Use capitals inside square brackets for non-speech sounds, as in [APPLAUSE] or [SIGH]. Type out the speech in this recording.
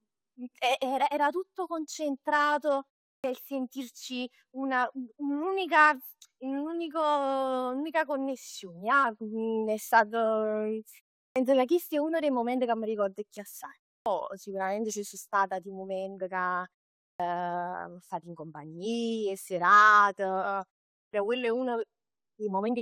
[HESITATION] era era era tutto concentrato nel sentirci una un'unica, un unico, [HESITATION] un'unica connessione ja, è stato, [HESITATION] pens ca chist è uno d'è mument che m'arricord chiù assaje. Pò sicuramente ci so stati ati mument ca [HESITATION] so stata in compagnia, 'e serate, però quello è uno d' 'e mumenti